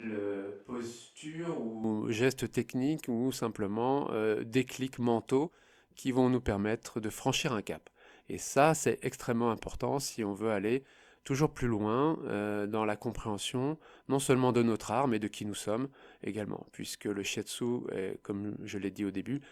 euh, postures ou gestes techniques ou simplement euh, des clics mentaux qui vont nous permettre de franchir un cap. Et ça, c'est extrêmement important si on veut aller toujours plus loin euh, dans la compréhension non seulement de notre art, mais de qui nous sommes également, puisque le shiatsu est, comme je l'ai dit au début,